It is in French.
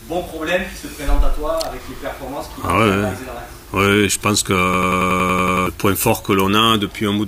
bon problème qui se présente à toi avec les performances qui ah ouais, dans ouais, je pense que le point fort que l'on a depuis un bout